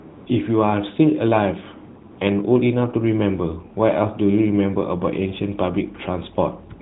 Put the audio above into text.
if you're still alive and old enough to remember what else do you remember about ancient public transport